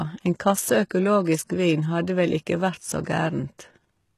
en kasse økologisk vin hadde vel ikke vært så gærent.